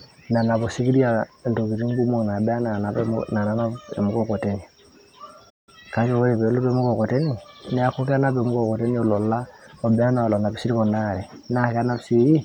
menap osikiria naba anaa naanap emkokoteni, ore peelotu emukokoteni neaku kenap naaba anaa nanap isirkon aare na keya